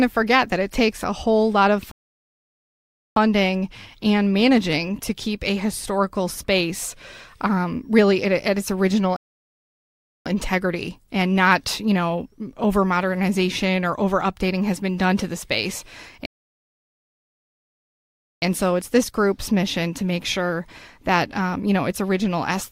of forget that it takes a whole lot of funding and managing to keep a historical space um, really at, at, its original integrity and not, you know, over modernization or over updating has been done to the space. And so it's this group's mission to make sure that, um, you know, its original